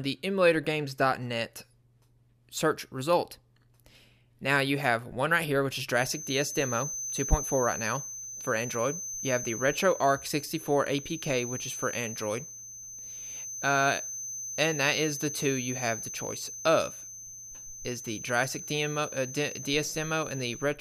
the emulatorgames.net search result. Now you have one right here which is Drastic DS Demo 2.4 right now for Android. You have the RetroArch 64 APK which is for Android. Uh, and that is the two you have the choice of is the Drastic DMO, uh, DS demo and the